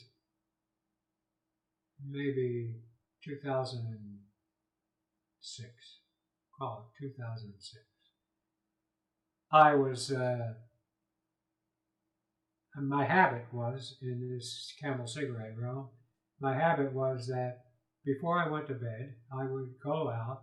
maybe 2006 2006. I was, uh, my habit was, in this Camel cigarette room, my habit was that before I went to bed, I would go out